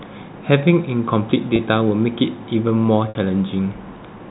having incomplete data will make it even more challenging